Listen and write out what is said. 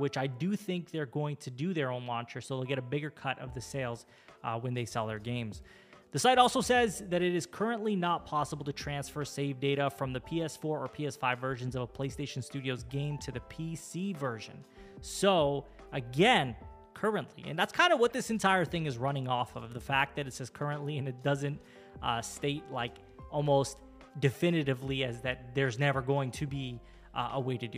which I do think they're going to do their own launcher. So they'll get a bigger cut of the sales uh, when they sell their games. The site also says that it is currently not possible to transfer save data from the PS4 or PS5 versions of a PlayStation Studios game to the PC version. So, again, currently. And that's kind of what this entire thing is running off of the fact that it says currently and it doesn't uh, state like almost definitively as that there's never going to be uh, a way to do